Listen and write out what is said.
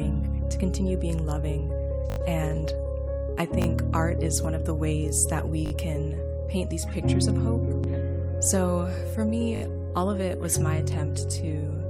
creating, to continue being loving. And I think art is one of the ways that we can paint these pictures of hope. So for me, all of it was my attempt to